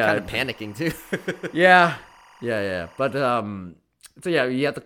uh, kind of panicking too. yeah, yeah, yeah. But um, so yeah, you have the